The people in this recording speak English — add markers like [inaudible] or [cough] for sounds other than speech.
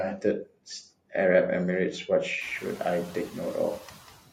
United Arab Emirates What should I Take note of [noise]